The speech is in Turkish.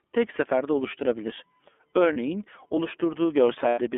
tek seferde oluşturabilir.'' Örneğin oluşturduğu görselde bir